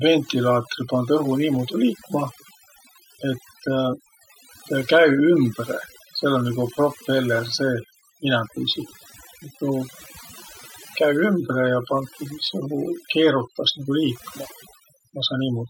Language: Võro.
Ventilaatri pand õhu niimudu liikma, et tä käü ümbre, sääl um nigu propeller seeh inämbüisi. Tuu käü ümbre ja pandki sis õhu, keerutas nigu liikma. Ma saa niimuudu